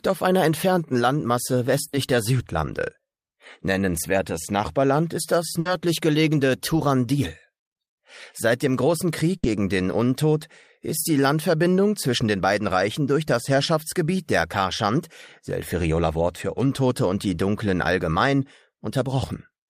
auf einer entfernten Landmasse westlich der Südlande. Nennenswertes Nachbarland ist das nördlich gelegene Turandil. Seit dem großen Krieg gegen den Untod ist die Landverbindung zwischen den beiden Reichen durch das Herrschaftsgebiet der Karschand, Selfirioler Wort für Untote und die Dunklen allgemein, unterbrochen.